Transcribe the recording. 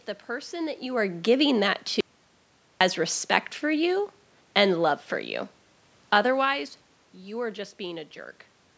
the person that you are giving that to has respect for you and love for you. Otherwise, you are just being a jerk.